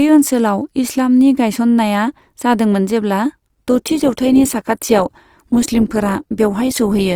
ओनसोलाव इस्लामनि गायसननाया जादोंमोन जेब्ला द'थि जौथायनि साखाथियाव मुस्लिमफोरा बेवहाय सौहैयो।